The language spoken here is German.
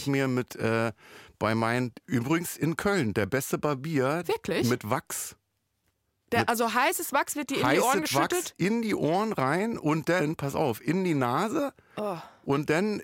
mir mit äh, bei meinen übrigens in Köln der beste Barbier Wirklich? mit Wachs. Der, also heißes Wachs wird dir in die Ohren geschüttet? Wachs in die Ohren rein und dann, pass auf, in die Nase oh. und dann